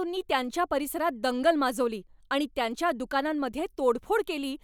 त्यांच्या परिसरात दंगल माजवली आणि त्यांच्या दुकानांमध्ये तोडफोड केली